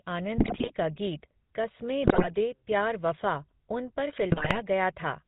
आनंदजी का गीत 'कस्मे वादे प्यार वफा' उन पर फिल्माया गया था।